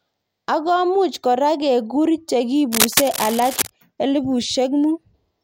Ak komuch kora kekur chekibusee alak elipushek muut.